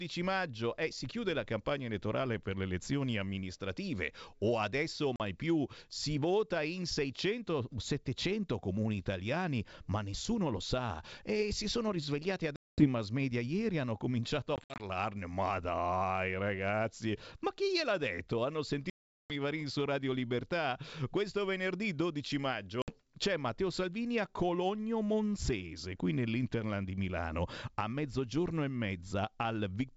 maggio eh, si chiude la campagna elettorale per le elezioni amministrative o adesso mai più si vota in 600 700 comuni italiani ma nessuno lo sa e si sono risvegliati adesso mass media ieri hanno cominciato a parlarne ma dai ragazzi ma chi gliel'ha detto? Hanno sentito Varin su Radio Libertà? Questo venerdì 12 maggio c'è Matteo Salvini a Cologno Monzese, qui nell'Interland di Milano, a mezzogiorno e mezza al